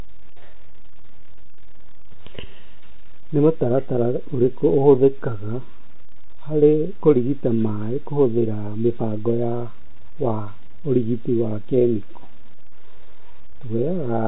Nĩ mũtaratara ũrĩkũ ũhũthíkĩga harĩ kũrigita maaĩ kũhũthĩra mĩbango wa ũrigiti wa kemiko? tũhũthagĩra